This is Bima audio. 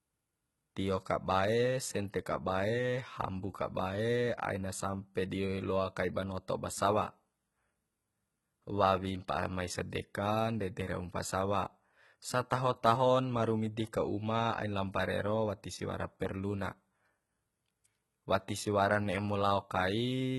tio kabae sente kabae hambu kabae aina sampe di loa kai ba noto ba sawa wawi mpa mai sadeka ndede raumpa sawa sataho tahon maru midi ka uma ain lampa rero wati si wara perlu na wati si wara ne'e mu lao kai